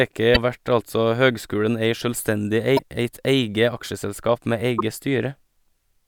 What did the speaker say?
veke av vert altså høgskulen ei sjølvstendig eit eige aksjeselskap med eige styre.